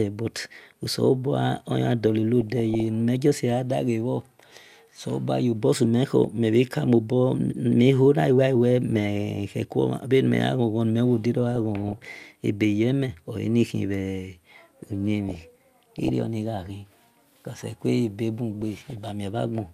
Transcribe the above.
but oselebua oho dolenidai aminime just aqave seleboa raobo siemọko mehonawe mehekuma vanimiye qhon-qhon mevagaroqa qhon-qhon abayemi oanihiunyimi ero-oni qahi efeoababuqa abamireq